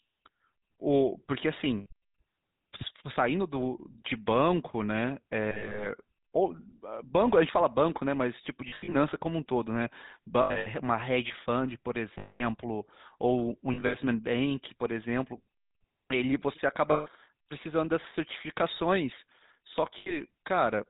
o, porque assim s- saindo do, de banco, né? é, ou, ah, banco, a gente fala banco, né? Mas tipo de finança como um todo, né? Ba- é, uma hedge fund, por exemplo, ou um investment bank, por exemplo, ele você acaba precisando dessas certificações. Só que, cara,